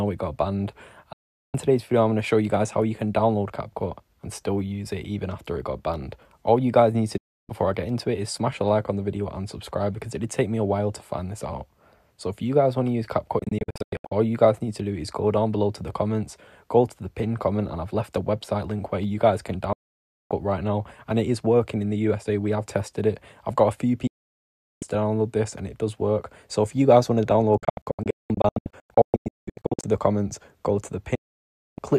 it got banned today's video i'm going to show you guys how you can download CapCut and still use it even after it got banned all you guys need to before i get into it is smash a like on the video and subscribe because it did take me a while to find this out so if you guys want to use CapCut in the USA, all you guys need to do is go down below to the comments, go to the pinned comment, and I've left a website link where you guys can download right now. And it is working in the USA. We have tested it. I've got a few people US to download this, and it does work. So if you guys want to download CapCut and get unbanned, all you need to do is go to the comments, go to the pinned click